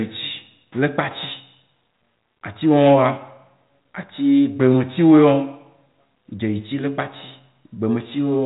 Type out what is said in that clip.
tsi, lekpa tsi. Atsi wan wóa, atsi, gbe me tsi wóe wɔn. Dzeyi tsi, lekpa tsi, gbe me tsi wóe